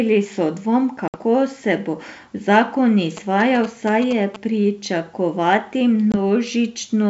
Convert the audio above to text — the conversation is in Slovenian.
so dvom, kako se bo zakon izvajal, saj je pričakovati množično